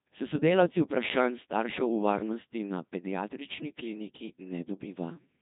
S sodelavci vprašanj staršev o varnosti na pediatrični kliniki ne dobiva.